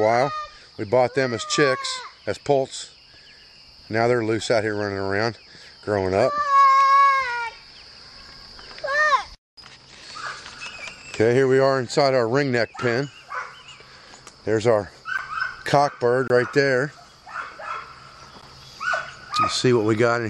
while. We bought them as chicks, as poults. Now they're loose out here running around, growing up. Okay, here we are inside our ringneck pen. There's our cockbird right there. Let's see what we got in